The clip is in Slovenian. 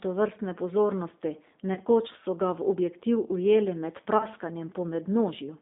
tovrstne pozornosti, nekoč so ga v objektiv ujeli med praskanjem po mednožju.